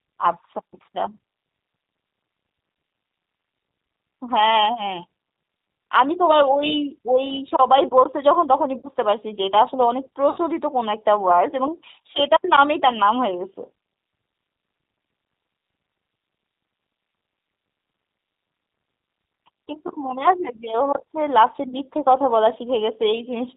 আচ্ছা আচ্ছা হ্যাঁ হ্যাঁ আমি তোমার ওই ওই সবাই বলছে যখন তখনই বুঝতে পারছি যে এটা আসলে অনেক প্রচলিত কোন একটা ওয়ার্ড এবং সেটার নামই তার নাম হয়ে গেছে কিন্তু মনে আছে যে ও হচ্ছে লাস্টে মিথ্যে কথা বলা শিখে গেছে এই জিনিসটা